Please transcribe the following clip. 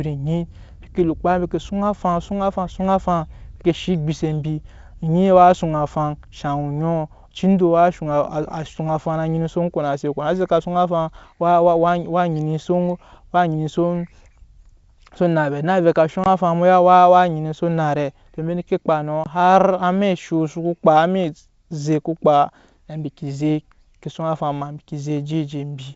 mbi ke lokpa ne ke sun ke shan engbise embi onyii waa sun afaŋ shaŋ oŋoo ochindo waa suna a sun afaŋ shaŋ oŋɔɔ ochindo waa suŋa a suŋ a faŋ na nyina esok konase konase ka suŋ afaŋ wa wa awa nyina a wa nyi ensoki ensok onake onavɛ ka suŋ afaŋ awa nyina ensok onarɛ cubi ne ke kpa na, har amɛk sho ko kpaa amɛk ezɛk ku kpaa na embi ke zekke suŋ afaŋ emaa ke zek eje eje mbi